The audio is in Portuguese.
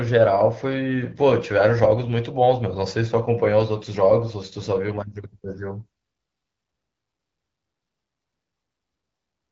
geral foi. Pô, tiveram jogos muito bons, meu. Não sei se tu acompanhou os outros jogos ou se tu só viu mais jogo do Brasil.